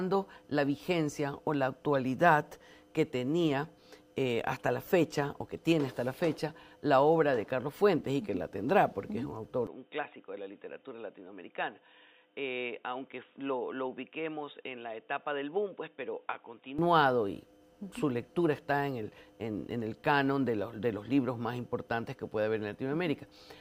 la vigencia o la actualidad que tenía eh, hasta la fecha, o que tiene hasta la fecha, la obra de Carlos Fuentes, y que la tendrá, porque es un autor, un clásico de la literatura latinoamericana. Eh, aunque lo, ubiquemos en la etapa del boom, pues, pero ha continuado y su lectura está en el, el canon de los, de los libros más importantes que puede haber en Latinoamérica.